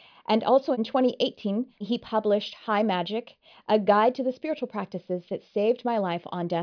and also in 2018, he published High Magic, a guide to the spiritual practices that saved my life on death